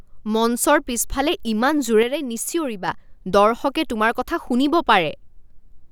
মঞ্চৰ পিছফালে ইমান জোৰেৰে নিচিঞৰিবা। দৰ্শকে তোমাৰ কথা শুনিব পাৰে।